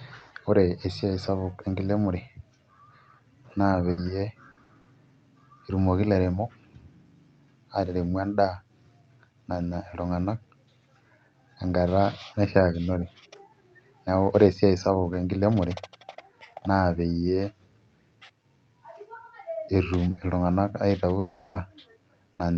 Ore esiai enkiremore naa peyie etumoki ilairemok aateremu endaa nanya iltung'anak tenkata naishiakinore neeku ore esiai sapuk enkiremore naa peyie etum iltung'anak aitaau nanya